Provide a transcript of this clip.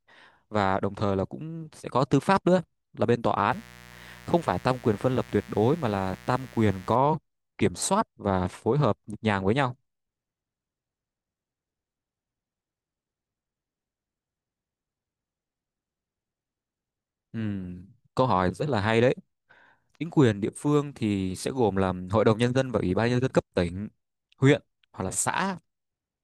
và đồng thời là cũng sẽ có tư pháp nữa là bên tòa án không phải tam quyền phân lập tuyệt đối mà là tam quyền có kiểm soát và phối hợp nhịp nhàng với nhau Ừm, câu hỏi rất là hay đấy chính quyền địa phương thì sẽ gồm là hội đồng nhân dân và ủy ban nhân dân cấp tỉnh huyện hoặc là xã